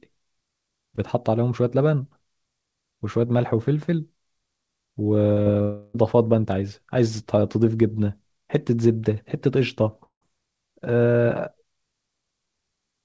بتحط عليهم شوية لبن وشوية ملح وفلفل و... اضافات بقى انت عايزها عايز ت- تضيف جبنة حتة زبدة حتة قشطة آه،